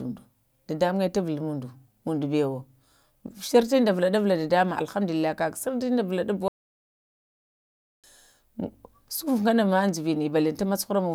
tundu, dadanuŋə tuvukintunda undubawa sirtanda valaɗavala dadamuŋm alhamdullillahi sirdunda vadalabu sunfu ŋganama na aŋn jəvənə balantanama cuhura